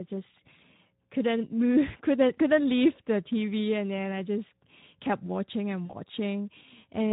just couldn't move, couldn't couldn't leave the TV, and then I just kept watching and watching,